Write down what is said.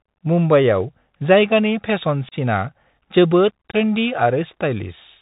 मुम्बाइआव जायगानि फेसन सिनआ जोबोद ट्रेन्डी आरो स्टाइलिश।